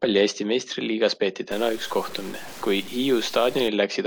Eesti meistriliigas peeti täna üks kohtumine, kui Hiiu staadionil läksid